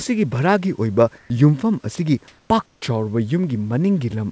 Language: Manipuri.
ꯃꯁꯤꯒꯤ ꯚꯔꯥꯒꯤ ꯑꯣꯏꯕ ꯌꯨꯝꯐꯝ ꯑꯁꯤꯒꯤ ꯄꯥꯛ ꯆꯥꯎꯔꯕ ꯌꯨꯝꯒꯤ ꯃꯅꯤꯡꯒꯤ ꯂꯝ